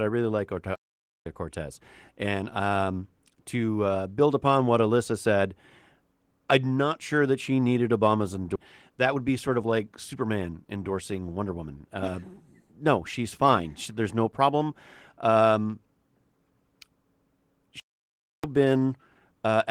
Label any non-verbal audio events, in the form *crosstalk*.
I really like Ocasio Cortez. And um, to uh, build upon what Ilyssa said, I'm not sure that she needed Obama's endorsement. That would be sort of like Superman endorsing Wonder Woman. Uh, *laughs* no, she's fine. She, there's no problem. Um, she's been uh,